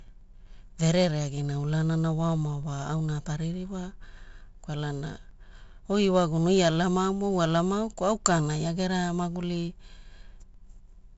verereagina ulanana waoma wa auna paririwaa. Kwalana oi iwaguna oi alama aumu au alama auku au kana ia gera maguli